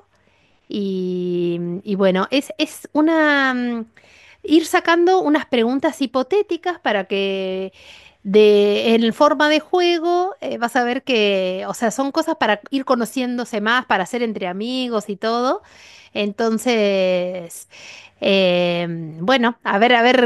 Y, y bueno, es, es una... mm, ir sacando unas preguntas hipotéticas para que de, en forma de juego eh, vas a ver que, o sea, son cosas para ir conociéndose más, para hacer entre amigos y todo. Entonces, eh, bueno, a ver, a ver,